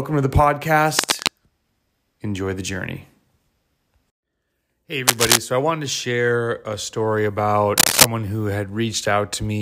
Welcome to the podcast. Enjoy the journey. Hey, everybody. So, I wanted to share a story about someone who had reached out to me